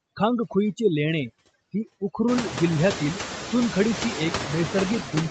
खांगखुईचे लेणे ही उखरुल जिल्ह्यातील चुनखडीची एक नैसर्गिक